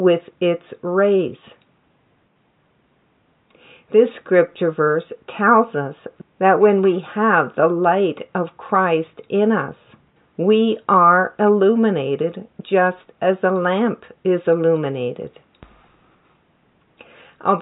with its rays. This scripture verse tells us that when we have the light of Christ in us, we are illuminated just as a lamp is illuminated. I'll